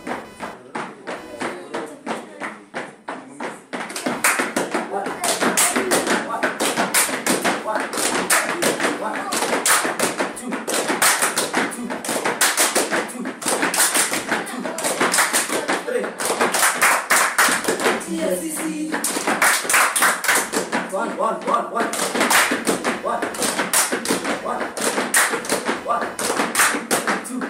Yes, Sissy. One, one, one, one. One. One. One. Two.